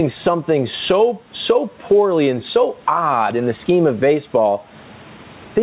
something so so poorly and so odd in the scheme of baseball. They